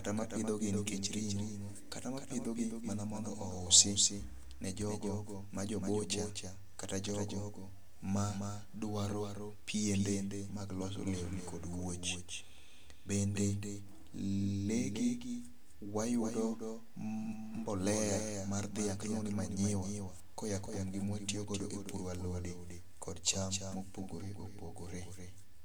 kata mapidho gi nikech ring'o. Kata mapidho gi mondo ousi ne jogo ma jo bucha kata jogo ma dwaro piende mag loso lewni kod wuoch. Bende le gi wayudo mbolea mar dhiang' kata iluongo ni manyiwa koa kuom gi ma watiyogo e puro alode kod cham mopogore opogore.